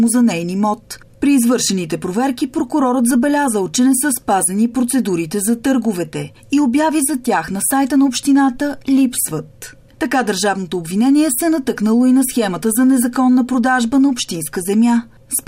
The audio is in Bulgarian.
му за нейни мод. При извършените проверки прокурорът забелязал, че не са спазени процедурите за търговете и обяви за тях на сайта на общината липсват. Така държавното обвинение се натъкнало и на схемата за незаконна продажба на общинска земя.